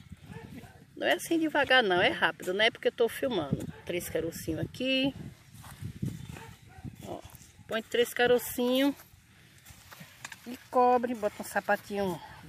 Não é assim devagar não, é rápido, né? Porque eu tô filmando. Três carocinhos aqui. Ó. Põe três carocinhos. E cobre, bota um sapatinho